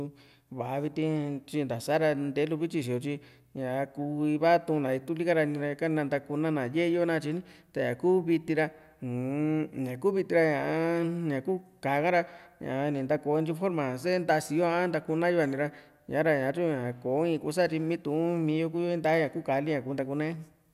va´a viti tyi ntasara nteelu vityi ni sioo tyi ñaa ku ku iva tuuna ituli ka ra ikara ntakunana ye´e yo nakatye ni ta ñaku viti ra uun ñaku viti ra ñaa ñaku ka´a ra ñaa ni ntako ntyi forma sae ntasiyo a ntakuna yo ña nira sa´ra ñatyu ña ko in kusa tyi miitu miyo kuyo intae ña kuu ka´a li ña kuu ntakuna´e